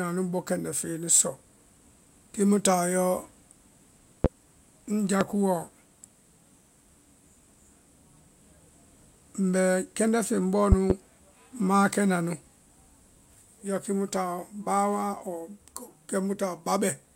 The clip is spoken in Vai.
anu bɔ kɛndɛ feŋɛ nu sɔ. Kii mu taɔ yɔ ŋ jákúuɔ, mbɛɛ kɛndɛ feŋ bɔɔ nu maãkɛna nu, yɔ kii mu taɔ báwáa ɔɔ kɛmu taɔ ba bɛ.